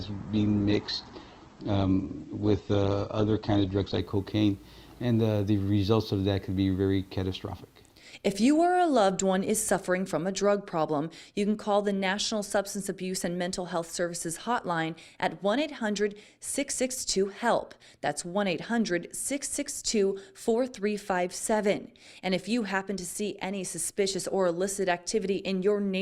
that's being mixed um, with uh, other kind of drugs like cocaine and the, the results of that could be very catastrophic. If you or a loved one is suffering from a drug problem, you can call the National Substance Abuse and Mental Health Services Hotline at 1 800 662 HELP. That's 1 800 662 4357. And if you happen to see any suspicious or illicit activity in your